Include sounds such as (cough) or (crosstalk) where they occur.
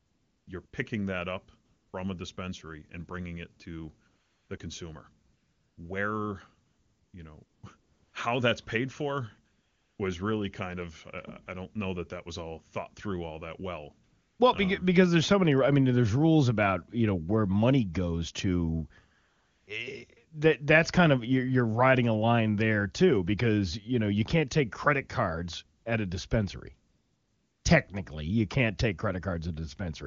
you're picking that up from a dispensary and bringing it to the consumer. Where, you know, (laughs) how that's paid for was really kind of I don't know that that was all thought through all that well. Well, um, because there's so many. I mean, there's rules about you know where money goes to. Eh, that that's kind of you're, you're riding a line there too because you know you can't take credit cards at a dispensary. Technically, you can't take credit cards at a dispensary.